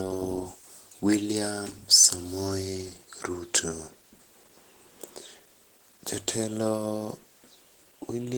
William Samoei Ruto. Jatelo William